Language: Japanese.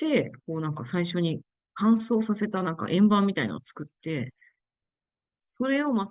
て、こうなんか最初に乾燥させたなんか円盤みたいなのを作って、それをま